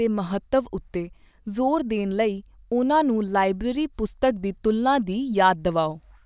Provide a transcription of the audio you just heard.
ਦੇ ਮਹੱਤਵ ਉੱਤੇ ਜ਼ੋਰ ਦੇਣ ਲਈ ਉਨ੍ਹਾਂ ਨੂੰ ਲਾਇਬ੍ਰੇਰੀ ਪੁਸਤਕ ਦੀ ਤੁਲਨਾ ਦੀ ਯਾਦ ਦਿਵਾਓ।